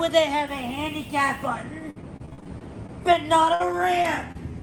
would they have a handicap button but not a ramp?